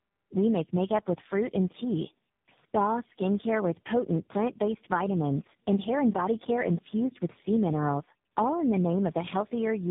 We make makeup with fruit and tea, spa skincare with potent plant based vitamins, and hair and body care infused with sea minerals, all in the name of a healthier